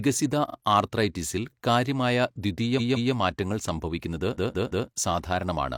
വികസിത ആർത്രൈറ്റിസിൽ കാര്യമായ ദ്വിതീയ മാറ്റങ്ങൾ സംഭവിക്കുന്നത് സാധാരണമാണ്.